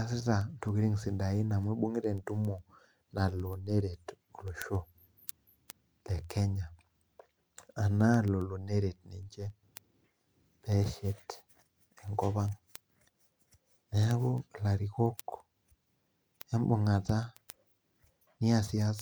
easita ntokitin sidai oleng neaku easita entoki naret oloshole kenya enkop aang neaku larikok embungata